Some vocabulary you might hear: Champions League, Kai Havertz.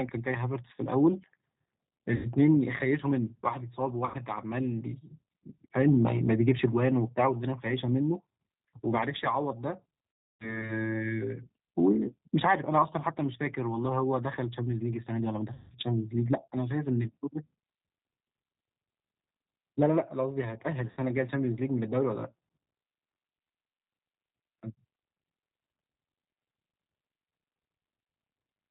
كان كاي هافرتس في الاول الاتنين يخيشوا منه واحد اتصاب وواحد عمال فاهم ما ما بيجيبش جوان وبتاع والدنيا مخيشه منه وما عرفش يعوض ده ومش عارف انا اصلا حتى مش فاكر والله هو دخل تشامبيونز ليج السنه دي ولا ما دخلش تشامبيونز ليج لا انا شايف ان البطولة- لا لا لا أنا قصدي هتأهل السنه الجايه تشامبيونز ليج من الدوري ولا لا